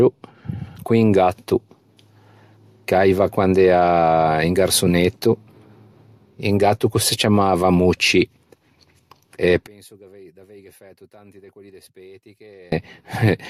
con un gatto ch'aiva quande ea un garsonetto, un gatto ch'o se ciammava Mucc e penso d'aveighe fæto tanti de quelli despeti che